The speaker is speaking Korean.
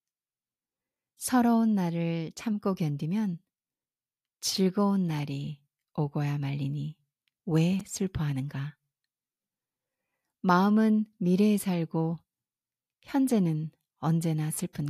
서러운 날을 참고 견디면 즐거운 날이 오고야 말리니 왜 슬퍼하는가? 마음은 미래에 살고 현재는 언제나 슬픈